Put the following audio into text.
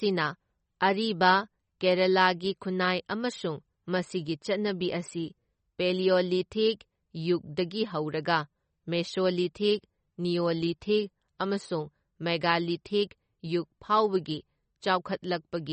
ꯑꯁꯤꯅ ꯑꯔꯤꯕ ꯀꯦꯔꯥꯂꯥꯒꯤ ꯈꯨꯟꯅꯥꯏ ꯑꯃꯁꯨꯡ ꯃꯁꯤꯒꯤ ꯆꯠꯅꯕꯤ ꯑꯁꯤ ꯄꯦꯂꯤꯑꯣꯂꯤꯊꯤꯛ ꯌꯨꯒꯗꯒꯤ ꯍꯧꯔꯒ ꯃꯦꯁꯣꯂꯤꯊꯤꯛ, ꯅꯤꯑꯣꯂꯤꯊꯤꯛ ꯑꯃꯁꯨꯡ ꯃꯦꯒꯂꯤꯊꯤꯛ ꯌꯨꯒ ꯐꯥꯎꯕꯒꯤ ꯆꯥꯎꯈꯠꯂꯛꯄꯒꯤ